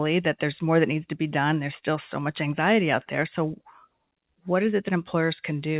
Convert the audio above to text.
that there's more that needs to be done. There's still so much anxiety out there. So, what is it that employers can